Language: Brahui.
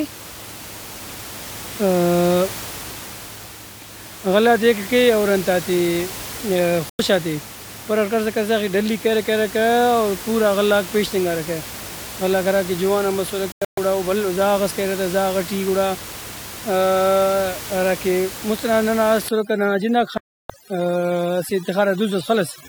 غلہ تے کہ اور انتاتے خوشہ غاتے پرغٹ کرسا کرسا آخر ٹی ڈھلی کریرہ کریرکہ اور پورا غلہ غاک پیشتنگارکہ غلہ غاک ہراکہ جوہان آن بسرکہ گڑا او بھلو زاغ ئس کریرہ تہ زاغ ٹی گڑا ہراکہ مُست ئنا ننا اسرکہ ننا جنداک اسہ تخارہ دُز ئس خلس